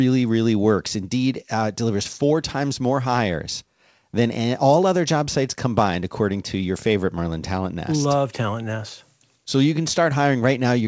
really, really works. Indeed uh, delivers four times more hires than all other job sites combined, according to your favorite Merlin TalentNest. Love TalentNest. So you can start hiring right now. You're